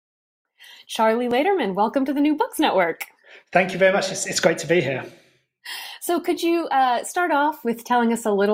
Charlie Laderman, welcome to the New Books Network. Thank you very much. It's, it's great to be here. So, could you uh, start off with telling us a little